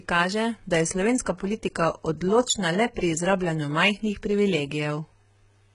kaže, da je slovenska politika odločna le pri izrabljanju majhnih privilegijev.